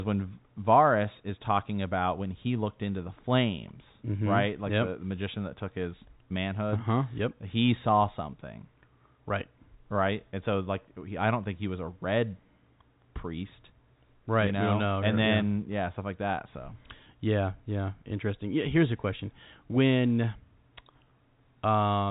when Varys is talking about when he looked into the flames, mm-hmm. right? Like yep. the, magician that took his manhood. Uh-huh. Yep. He saw something. Right. Right. And so, like, I don't think he was a red priest. Right. You know? No, no, and then, yeah. yeah, stuff like that. So. Yeah. Yeah. Interesting. Yeah. Here's a question. When. Um.